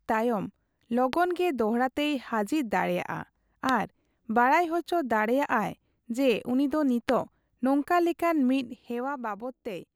ᱛᱟᱭᱚᱢ ᱞᱚᱜᱚᱱᱜᱮ ᱫᱚᱲᱦᱟᱛᱮᱭ ᱦᱟᱹᱡᱤᱨ ᱫᱟᱲᱮᱹᱭᱟᱜᱼᱟ ᱟᱨ ᱵᱟᱲᱟᱭ ᱦᱚᱪᱚ ᱫᱟᱲᱮᱭᱟᱜᱼᱟᱭ ᱡᱮ ᱩᱱᱤᱫᱚ ᱱᱤᱛᱚᱜ ᱱᱚᱝᱠᱟ ᱞᱮᱠᱟᱱ ᱢᱤᱫ ᱦᱮᱣᱟ ᱵᱟᱵᱚᱫᱽᱛᱮᱭ